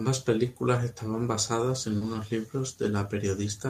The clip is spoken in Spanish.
Ambas películas estaban basadas en unos libros de la periodista